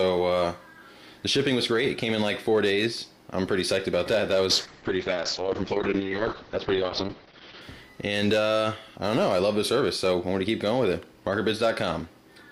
So uh, the shipping was great. It came in like four days. I'm pretty psyched about that. That was pretty fast. All the way from Florida to New York. That's pretty awesome. And uh, I don't know. I love the service, so I want to keep going with it. Markerbids.com.